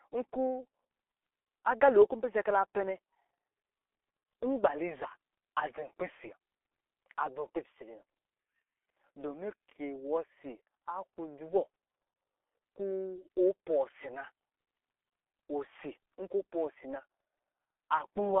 Nkɔ̄, aga lo kɔ̄ n pisɛ ki la pɛ nɛ, ngbaliiza a dzi nkpi si, a dzoo nkpi jijili na, domin ka wɔ sii aklɔdzi wɔ kɔ̄ ɔ̄ pɔ si na, osi, nkɔ̄ pɔ si na, a kpoo wa,